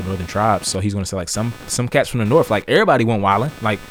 northern tribes. So he's gonna say like some some cats from the north, like everybody went wilding. Like